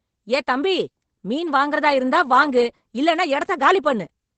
ஏ! தம்பி. மீன் வாங்கறதா இருந்தா வாங்கு, இல்லன்னா எடத்தக் காலி பண்ணு.